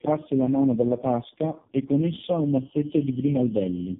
estrasse la mano dalla tasca e con essa un mazzetto di grimaldelli.